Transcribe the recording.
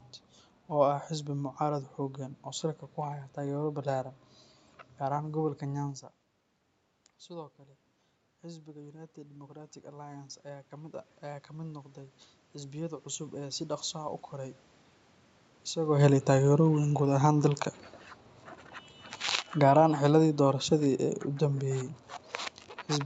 oo ah xisbi mucaarad xooggan ah oo salka ku haya taageero ballaaran, gaar ahaan gobolka Nyanza. Sidoo kale, xisbiga United Democratic Alliance ayaa ka mid noqday xisbiyada cusub ee si dhakhso ah u koray, isagoo helay taageero weyn guud ahaan dalka, gaar ahaan xilliyadii doorashada ee u dambeeyay.